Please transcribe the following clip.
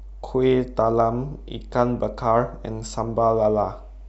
Kueh Talam Ikan Bakar and Sambal Lala